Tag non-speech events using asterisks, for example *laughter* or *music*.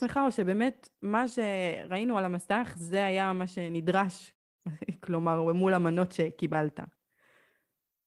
עצמך, או שבאמת מה שראינו על המסך זה היה מה שנדרש, *laughs* כלומר, מול המנות שקיבלת?